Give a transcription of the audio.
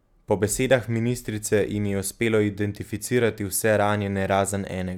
Po besedah ministrice jim je uspelo identificirati vse ranjene razen